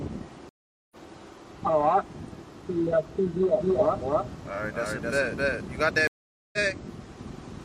Alright. Oh, I see you at 2 All right, that's a bet. You got that